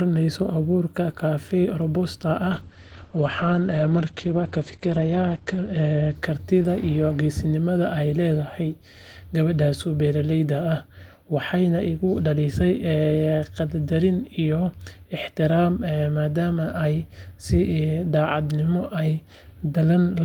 guraysa abuurka kafee robusta ah waxaan markiiba ka fikirayaa kartida iyo geesinimada ay leedahay gabadhaas beeraleyda ah waxayna igu dhalisaa qadarin iyo ixtiraam maadaama ay si daacadnimo iyo dadaal